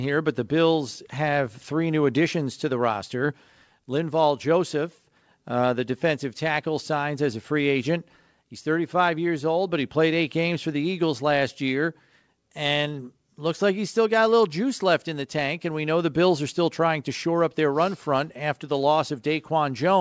here, but the Bills have three new additions to the roster. Linval Joseph, uh, the defensive tackle, signs as a free agent. He's 35 years old, but he played eight games for the Eagles last year and looks like he's still got a little juice left in the tank. And we know the Bills are still trying to shore up their run front after the loss of DaQuan